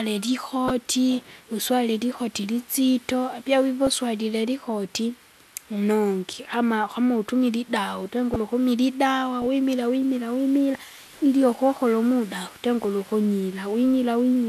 likoti, uswale ilikoti lisito, apyawive uswalile likoti, unongi, ama kama utumila idawa, utengule ukumila idawa, wimira wimira wimira, ili ukokolo umuda kutengulaukunyira, winyira winyira